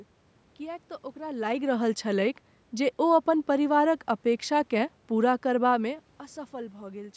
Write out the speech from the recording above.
किएक तँ ओकरा लागि रहल छलैक जे ओ अपन परिवारक अपेक्षाकेँ पूरा करबामे असफल भऽ गेल